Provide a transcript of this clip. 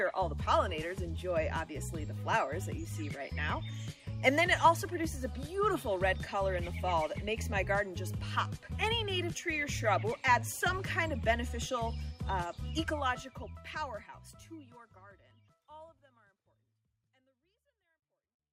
all the pollinators enjoy obviously the flowers that you see right now. And then it also produces a beautiful red color in the fall that makes my garden just pop. Any native tree or shrub will add some kind of beneficial uh, ecological powerhouse to your garden. All of them are important. And the reason they're important